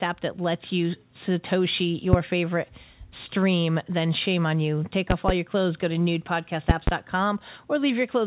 app that lets you Satoshi your favorite stream, then shame on you. Take off all your clothes, go to nudepodcastapps.com, or leave your clothes